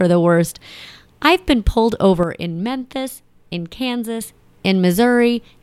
the worst. I've been pulled over in Memphis, in Kansas, in Missouri,